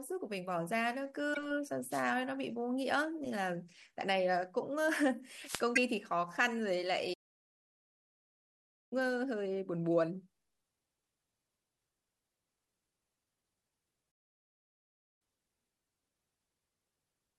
sức của mình bỏ ra nó cứ sao sao ấy, nó bị vô nghĩa nên là dạo này là cũng công ty thì khó khăn rồi lại ờ, hơi buồn buồn